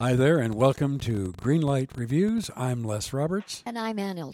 Hi there, and welcome to Greenlight Reviews. I'm Les Roberts. And I'm Ann